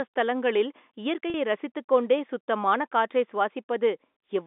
வாசஸ்தலங்களில், இயற்கையை ரசித்துக்கொண்டே, சுத்தமான காற்றை சுவாசிப்பது